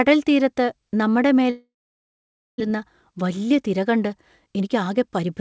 കടൽത്തീരത്ത് നമ്മടെ മേലേ വല്യ തിര കണ്ട് എനിക്ക് ആകെ